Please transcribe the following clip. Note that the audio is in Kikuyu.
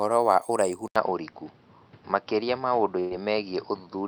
ũhoro wa ũraihu na ũriku, makĩria maũndũ-inĩ megiĩ ũthuthuria wa